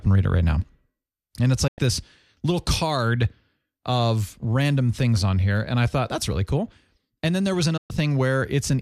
and read it right now. And it's like this little card of random things on here. And I thought, that's really cool. And then there was another thing where it's an